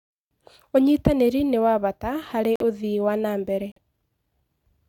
Ũnyitanĩri nĩ wa bata harĩ ũthii wa na mbere